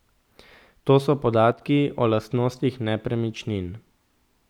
To so podatki o lastnostih nepremičnin.